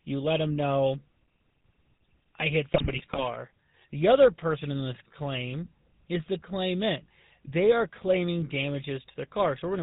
you let them know, I hit somebody's car. The other person in this claim is the claimant. They are claiming damages to their car. So, we're going